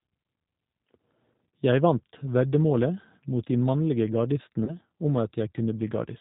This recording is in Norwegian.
Jeg vant veddemålet mot de mannlige gardistene om at jeg kunne bli